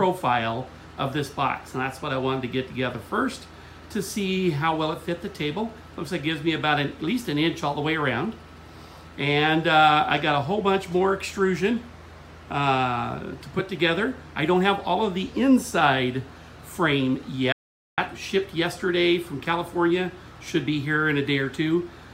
profile of this box. And that's what I wanted to get together first to see how well it fit the table. Looks like it gives me about an, at least an inch all the way around. And uh, I got a whole bunch more extrusion uh, to put together. I don't have all of the inside frame yet. That shipped yesterday from California. Should be here in a day or two.